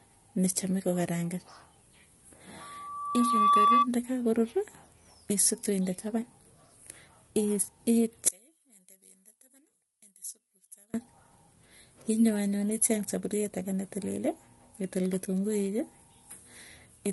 nechame kokarangan, igeny korur ndakakoruri isutu inde tapan i ipchei inde pendo tapani, inde supuk tapan inyoo anyuun icheng sapuriet ake netilili, itil kitunguiki